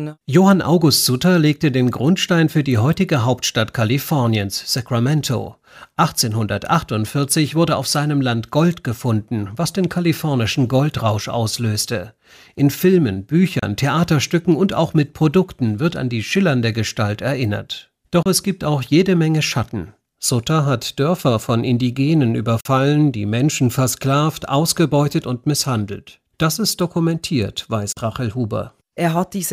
Johann August Sutter legte den Grundstein für die heutige Hauptstadt Kaliforniens, Sacramento. 1848 wurde auf seinem Land Gold gefunden, was den kalifornischen Goldrausch auslöste. In Filmen, Büchern, Theaterstücken und auch mit Produkten wird an die schillernde Gestalt erinnert. Doch es gibt auch jede Menge Schatten. Sutter hat Dörfer von Indigenen überfallen, die Menschen versklavt, ausgebeutet und misshandelt. Das ist dokumentiert, weiß Rachel Huber. Er hat